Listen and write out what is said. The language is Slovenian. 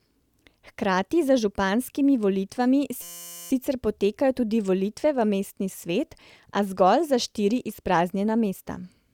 Hkrati z županskimi volitvami sicer potekajo tudi volitve v mestni svet, a zgolj za štiri izpraznjena mesta.